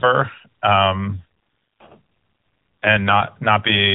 ever, um, and not not be